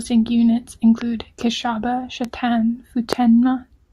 housing units include Kishaba, Chatan, Futenma,